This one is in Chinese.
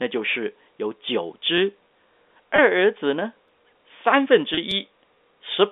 那就是有九只。二儿子呢，三分之一，十